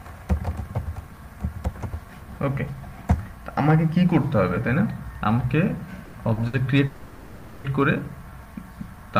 ওকে আমাকে কি করতে হবে তাই না আমাকে অবজেক্ট ক্রিয়েট করে